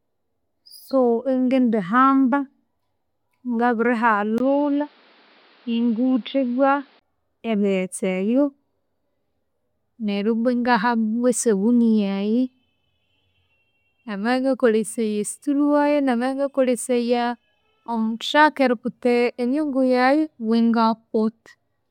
So ingindihamba ngabirihalula ingutha ibwa ebighetse ebyu neryu ibwa ngahamba bwesabuni eyu. Ngamangakolesaya estool wire, ngamangakolesaya omuthaka erikutha enyungu yayi bwi ingakutha